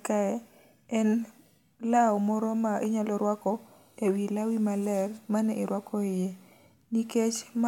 kae, en lawu moro ma inyalo rwako ewi lawi maler mane irwako iye. Nikech